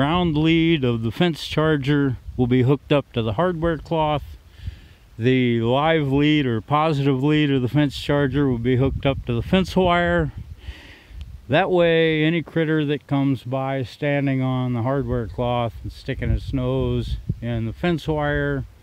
ground lead of the fence charger will be hooked up to the hardware cloth the live lead or positive lead of the fence charger will be hooked up to the fence wire that way, any critter that comes by standing on the hardware cloth and sticking its nose in the fence wire